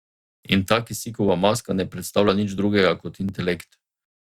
In ta kisikova maska ne predstavlja nič drugega kot intelekt.